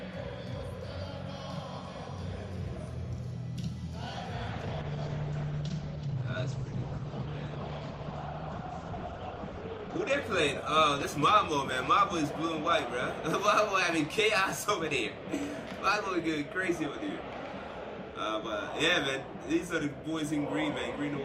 Who they playing? Oh, this Malmo man. Malmo is blue and white, bro. Malmo having chaos over there. Malmo getting crazy over there. Uh, but yeah, man. These are the boys in green, man. Green and